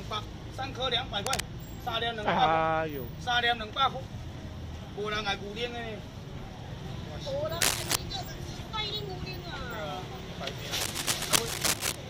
百，三颗两百块，三条两百块，三条两百块。无人爱牛奶呢。无人爱这个，快点牛奶啊！快点。